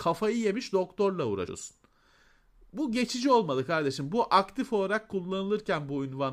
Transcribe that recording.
Kafayı yemiş doktorla uğraşıyorsun. Bu geçici olmalı kardeşim. Bu aktif olarak kullanılırken bu ünvanlar